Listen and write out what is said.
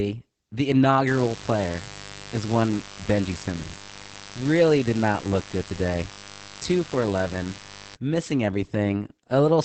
the inaugural player is one Benji Simmons. Really did not look good today. Two for 11, missing everything, a little